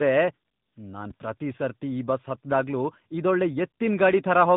ನಾನ್ ಪ್ರತಿ ಸರ್ತಿ ಈ ಬಸ್ ಹತ್ದಾಗ್ಲೂ ಇದೊಳ್ಳೆ ಎತ್ತಿನ್ಗಾಡಿ ಥರ